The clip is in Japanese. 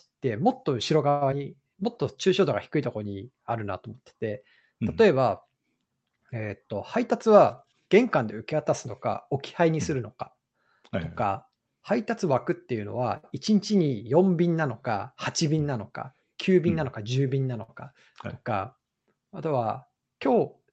ティってもっと後ろ側に、もっと抽象度が低いところにあるなと思ってて、例えば、うん、えっ、と、配達は玄関で受け渡すのか、置き配にするのか、とか、はい配達枠っていうのは、1日に4便なのか、8便なのか、9便なのか、10便なのかとか、あとは、今日